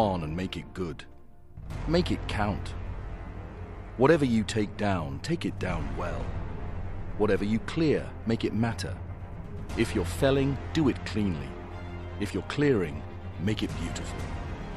on and make it good. Make it count. Whatever you take down, take it down well. Whatever you clear, make it matter. If you're felling, do it cleanly. If you're clearing, make it beautiful.